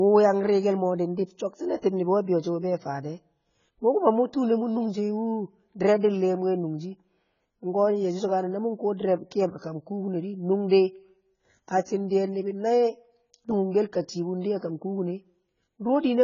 wu yang rii kel mo chocktine tib nibi be faadu mu kuma mu tuune mu nungshiyo dire din liye muwe nungshiye, wuko din yeshi so na mun kuwo dire kiyem akamnekubune di nung de atin nibi nai nugunrun ka cib wu di a kamne kubune duro diine